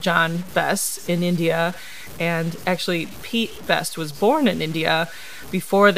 John Best in India and actually Pete Best was born in India before